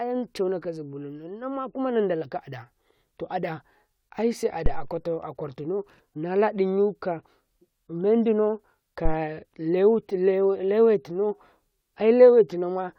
ayan cauna kazumbulunnau nama kuma nan dala ka'ada to ada ai se ada a ƙwartinau nadin yuka mendinau kalewaitinau aile wai tinama